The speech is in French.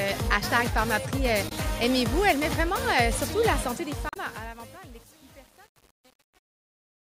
hashtag Pharmaprix euh, Aimez-vous, elle met vraiment surtout la santé des femmes à, l'avant-plan. Elle n'exclut personne, mais elle met celle des femmes à l'avant-plan